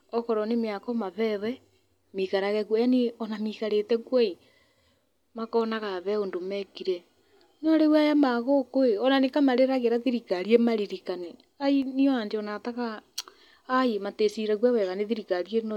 akorwo nĩ mĩako maheo maikarage kuo. Yaani nginya maikarĩte kuo makonaga kũrĩ ũndũ mekire , no rĩu aya a gũkũ nĩtamarĩragĩra thirikari ĩmaririkane. Aai niĩ ndionaga ta meciragio wega nĩ thirikari ĩno